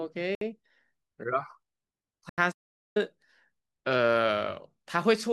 ，OK。他是呃，他会出